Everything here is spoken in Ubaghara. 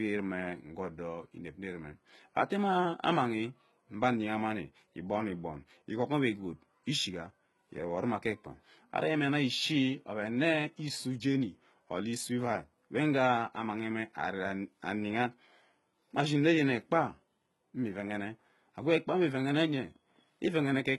irume ate mamaghi agba ayiha mani ekpa igbon igbon igog eme gwood ishiga irere wuma ge ekpa erema nna ishi oven mme uto jeni or isye ivai we ugha ammangme ayiha me ashin nne ekpa nwe iveghene egwe ekpa iveghene nye iveghene ke